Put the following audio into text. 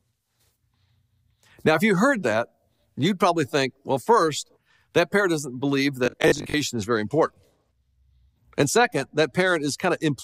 Now, if you heard that, you'd probably think, well, first, that parent doesn't believe that education is very important. And second, that parent is kind of